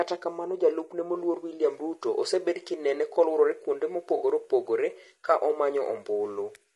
Kata kamano, jalup ne moluor Willium Ruto osebed kinene koluorore kwonde mopogore ka omanyo ombulu.